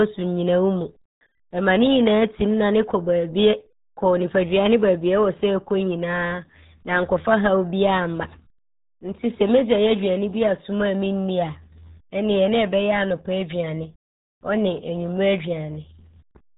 wo so nnyina wo mu. Ɔma ne nyinaa tim nane kɔ nnipadua ne baabiaa ɔwɔ sɛ ɔkɔ nyinaa ne ankɔfa haw biaa amma nti sɛ mɛgyae aduane bi aatom a menni a nneɛ ne ɔbɛyɛ anɔpa aduane ɔne anwummerɛ aduane.